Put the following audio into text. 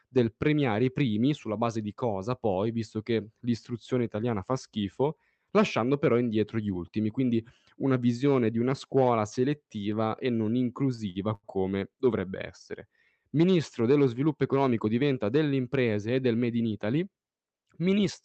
del premiare i primi, sulla base di cosa poi, visto che l'istruzione italiana fa schifo, lasciando però indietro gli ultimi, quindi una visione di una scuola selettiva e non inclusiva come dovrebbe essere ministro dello sviluppo economico diventa delle imprese e del Made in Italy, ministro